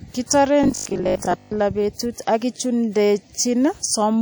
Kitoren chikiletab kila betut ak kichundechin